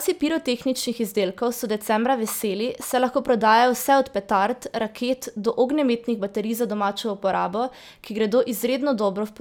pirotehničnih izdelkov so decembra veseli, saj lahko prodajajo vse od petard, raket do ognjemetnih baterij za domačo uporabo, ki gredo izredno dobro v